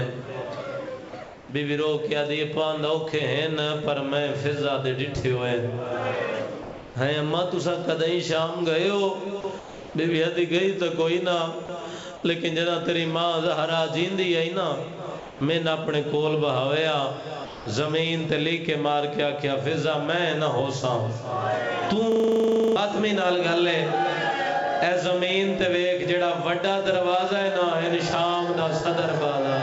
be be row کیا دی پاند okay ہیں نا پر میں فضا دے ڈٹھے ہوئے ہیں ہے تو سا کدھائی شام گئے ہو بی بی حدی گئی تو کوئی نہ لیکن جنا تیری ماں زہرا جین دی یہی نہ میں نہ اپنے کول بہاویا زمین تے لے کے مار کیا کیا فضا میں نہ ہو سا تو ماتمی نال گھلے اے زمین تے ویک جڑا وڈا دروازہ ہے نا ان شام دا صدر بازہ